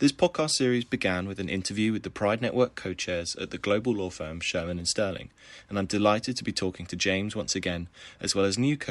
This podcast series began with an interview with the Pride Network co chairs at the global law firm Shearman and Sterling, and I'm delighted to be talking to James once again, as well as new co